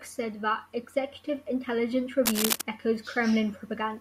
said that "Executive Intelligence Review" "echoes Kremlin propaganda".